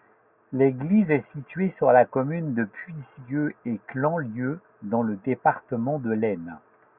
L'église est située sur la commune de Puisieux-et-Clanlieu, dans le département de l'Aisne.